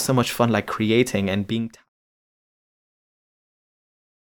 so much fun like creating and being tactile with our hands and just the